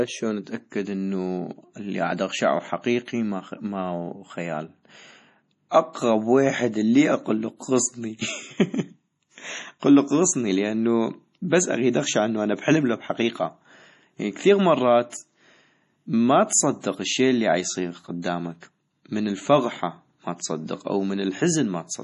اشون اتاكد الي عدغشعو حقيقي ما خيال - اقغب ويحد الي اقلو اقغصني اقلو اقغصني لانو بس اغيد اغشع انو انا بحلم لو بحقيقة ، لان كثيغ مرات ما تصدق الشي الي عيصيغ قدامك، من الفغحة ما تصدق او من الحزن